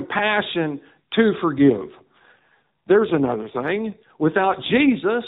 compassion to forgive. There's another thing. Without Jesus,